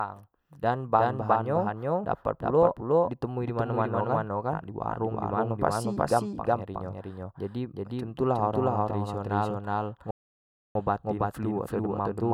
dan bahan-bahan nyo dapat pulo di temui di mano-mano kan, di warung di mano kan pasti gampang nayri nyo, jadi macam tu lah orang-orang tradisonal ngobatin flu atau demam tu